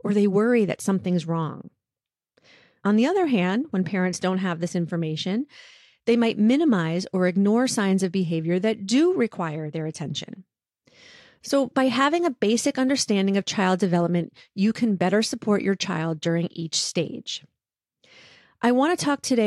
or they worry that something's wrong. On the other hand, when parents don't have this information, they might minimize or ignore signs of behavior that do require their attention. So, by having a basic understanding of child development, you can better support your child during each stage. I want to talk today